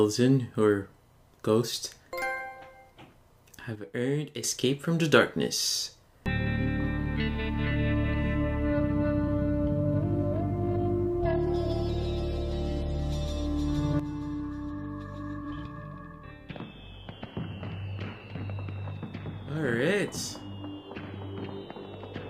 skeleton, or ghost. I've earned escape from the darkness. Alright.